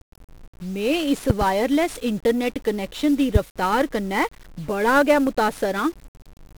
में इस wireless internet connection दी रफ्तार कन्नै बड़ा गै मुतासर आं।